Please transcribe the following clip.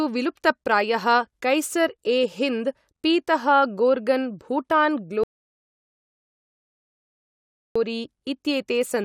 विलुप्तप्रायः कैसर् ए हिन्द्, पीतः gorgon, Bhutan glory इत्येते सन्ति।